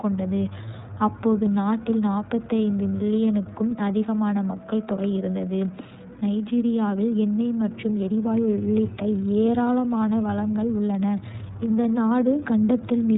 ஏற்றுக்கொண்டது. அப்போது நாட்டில் 45 மில்லியனுக்கும் அதிகமான மக்கள் தொகை இருந்தது.நைஜீரியாவில் எண்ணெய் மற்றும் எரிவாயு உள்ளிட்ட ஏராளமான வளங்கள் உள்ளன. இந்த நாடு கண்டத்தில்